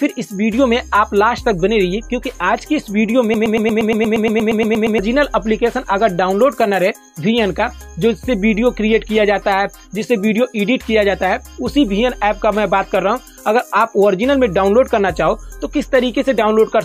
फिर इस वीडियो में आप लास्ट तक बने रहिए क्योंकि आज की इस वीडियो में ओरिजिनल एप्लीकेशन अगर डाउनलोड करना रहे वी का जो जिससे वीडियो क्रिएट किया जाता है जिससे वीडियो एडिट किया जाता है उसी वी ऐप का मैं बात कर रहा हूँ अगर आप ओरिजिनल में डाउनलोड करना चाहो तो किस तरीके से डाउनलोड कर